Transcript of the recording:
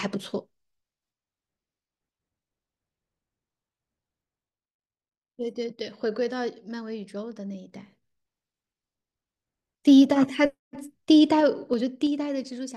不错。对对对，回归到漫威宇宙的那一代，第一代他第一代，我觉得第一代的蜘蛛侠